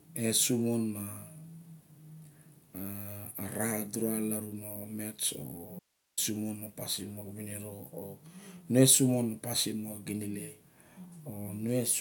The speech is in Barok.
esa mon ma a ra, dura ma laren o match o nesu mon pasin moxa ginile, onesu